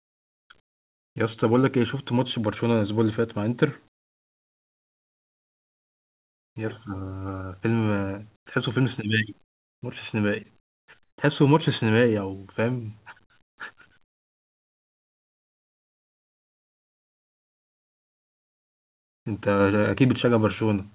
يا اسطى بقول لك ايه شفت ماتش برشلونة الاسبوع اللي فات مع انتر يا اسطى فيلم تحسه فيلم سينمائي ماتش سينمائي تحسه ماتش سينمائي او فاهم انت اكيد بتشجع برشلونة